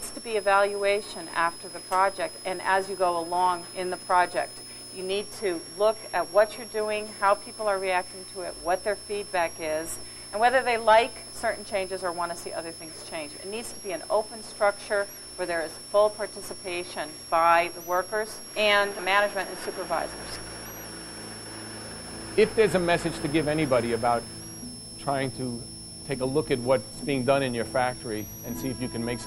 to be evaluation after the project and as you go along in the project. You need to look at what you're doing, how people are reacting to it, what their feedback is, and whether they like certain changes or want to see other things change. It needs to be an open structure where there is full participation by the workers and the management and supervisors. If there's a message to give anybody about trying to take a look at what's being done in your factory and see if you can make